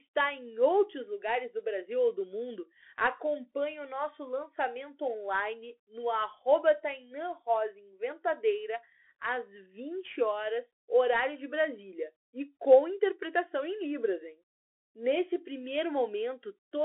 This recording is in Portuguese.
está em outros lugares do Brasil ou do mundo, acompanhe o nosso lançamento online no arroba Rosa Inventadeira, às 20 horas, horário de Brasília, e com interpretação em Libras, hein? Nesse primeiro momento,